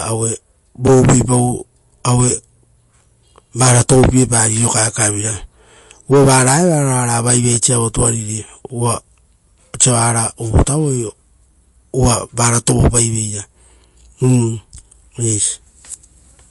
aue vo uvuipau aue vara toupee pari riro kaekae vira. Uva vara evara oara vaivai saro tuariri. uva- osa vara uvutavoi uva vara tavopai veira u- eisi